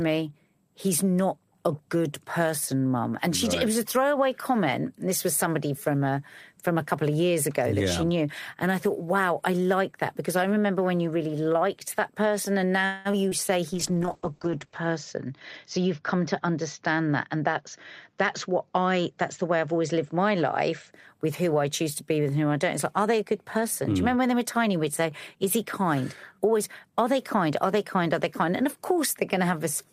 me, He's not a good person, mum. And she right. did, it was a throwaway comment. This was somebody from a from a couple of years ago that yeah. she knew, and I thought, wow, I like that because I remember when you really liked that person, and now you say he's not a good person. So you've come to understand that, and that's that's what I that's the way I've always lived my life with who I choose to be with and who I don't. It's like, are they a good person? Mm. Do you hmm. remember when they were tiny? We'd say, is he kind? Always, are they kind? Are they kind? Are they kind? And of course, they're going to have this